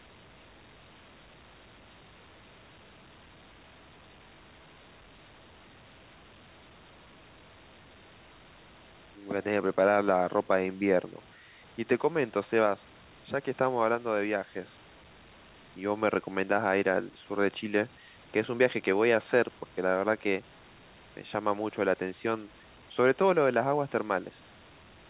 Voy a tener que preparar la ropa de invierno. Y te comento, Sebas, ya que estamos hablando de viajes y vos me recomendás a ir al sur de Chile, que es un viaje que voy a hacer, porque la verdad que me llama mucho la atención, sobre todo lo de las aguas termales.